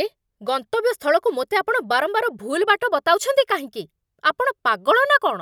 ଗନ୍ତବ୍ୟସ୍ଥଳକୁ ମୋତେ ଆପଣ ବାରମ୍ବାର ଭୁଲ୍ ବାଟ ବତାଉଛନ୍ତି କାହିଁକି? ଆପଣ ପାଗଳ ନା କ'ଣ?